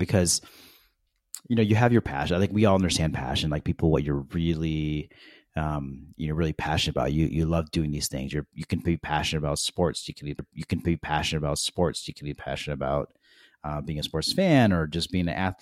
because you know you have your passion i think we all understand passion like people what you're really um, you know really passionate about you you love doing these things you're you can be passionate about sports you can be passionate about uh, being a sports fan or just being an athlete